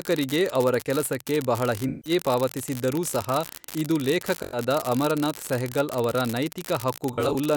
ಲೇಖಕರಿಗೆ ಅವರ ಕೆಲಸಕ್ಕೆ ಬಹಳ ಹಿಂದೆಯೇ ಪಾವತಿಸಿದ್ದರೂ ಸಹ ಇದು ಲೇಖಕರಾದ ಅಮರನಾಥ್ ಸೆಹಗಲ್ ಅವರ ನೈತಿಕ ಹಕ್ಕುಗಳ